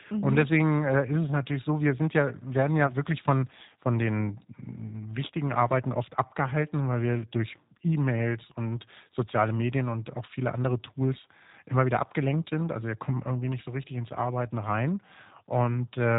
Mhm. Und deswegen äh, ist es natürlich so, wir sind ja, werden ja wirklich von, von den wichtigen Arbeiten oft abgehalten, weil wir durch E-Mails und soziale Medien und auch viele andere Tools immer wieder abgelenkt sind. Also wir kommen irgendwie nicht so richtig ins Arbeiten rein. Und äh,